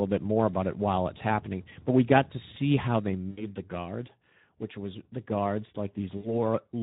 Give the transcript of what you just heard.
little bit more about it while it's happening. But we got to see how they made the guard, which was the guards like these loyal